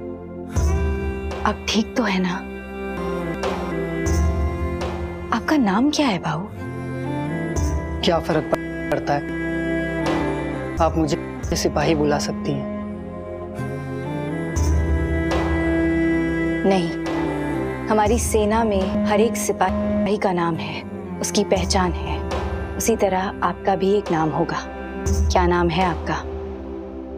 आप ठीक तो है ना आपका नाम क्या है बाबू क्या फर्क पड़ता है आप मुझे सिपाही बुला सकती हैं नहीं हमारी सेना में हर एक सिपाही का नाम है उसकी पहचान है उसी तरह आपका भी एक नाम होगा क्या नाम है आपका